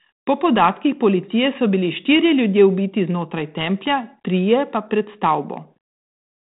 Po podatkih policije so bili štirje ljudje ubiti znotraj templja, trije pa pred stavbo.